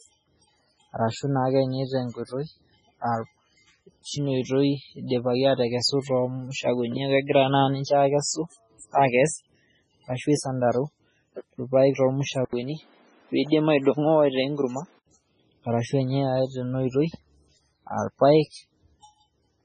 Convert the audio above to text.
neeku kegira sai ninche akes irpaayek too mushakwani ashu aisandarua, pidim ainosa aitaa enkurma ashu enyae ake tanaitoi.